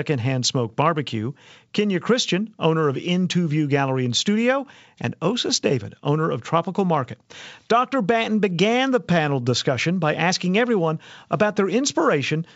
Secondhand Smoke Barbecue, Kenya Christian, owner of Into View Gallery and Studio, and Osis David, owner of Tropical Market. Dr. Banton began the panel discussion by asking everyone about their inspiration